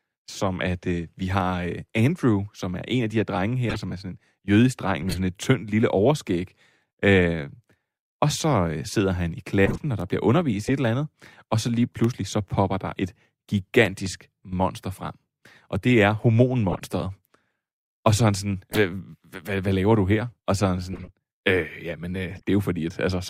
som at øh, vi har øh, Andrew, som er en af de her drenge her, som er sådan en jødisk dreng med sådan et tyndt lille overskæg. Øh, og så øh, sidder han i klassen, og der bliver undervist i et eller andet, og så lige pludselig så popper der et gigantisk monster frem. Og det er hormonmonsteret. Og så er han sådan, hvad, hvad laver du her? Og så er han sådan, øh, men øh, det er jo fordi, at, altså, så